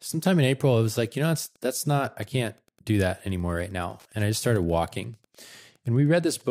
sometime in April, I was like, you know, that's that's not I can't do that anymore right now. And I just started walking. And we read this book